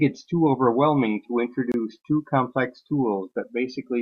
it’s too overwhelming to introduce two complex tools that basically